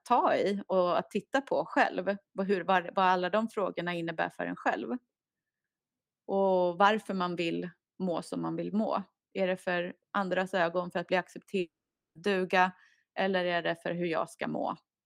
ta i och att titta på själv. Och hur, vad, vad alla de frågorna innebär för en själv. Och varför man vill må som man vill må? Är det för andras ögon, för att bli accepterad, duga eller är det för hur jag ska må?